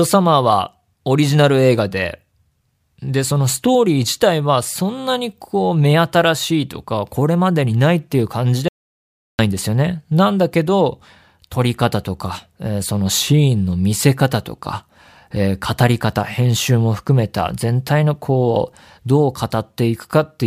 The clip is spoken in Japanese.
サマーはオリジナル映画で、で、そのストーリー自体はそんなにこう目新しいとか、これまでにないっていう感じでないんですよね。なんだけど、撮り方とか、えー、そのシーンの見せ方とか、えー、語り方、編集も含めた全体のこう、どう語っていくかって